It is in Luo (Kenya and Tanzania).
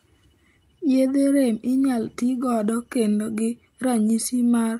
Yedhe rem inyalo tii godo kedo gi ranyisi mar